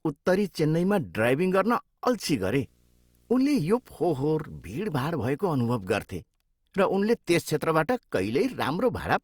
उत्तरी चेन्नईमा ड्राइभिङ गर्न अल्छि गरे। उनले यो फोहोर, भिडभाड भएको अनुभव गर्थे, र उनले त्यस क्षेत्रबाट कहिल्यै राम्रो भाडा